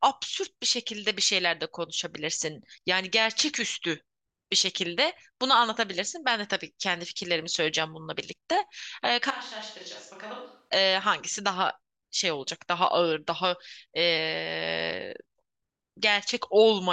absürt bir şekilde bir şeyler de konuşabilirsin. Yani gerçeküstü bir şekilde bunu anlatabilirsin. Ben de tabii kendi fikirlerimi söyleyeceğim bununla birlikte. E, karşılaştıracağız. Bakalım e, hangisi daha şey olacak, daha ağır, daha e, gerçek olmayan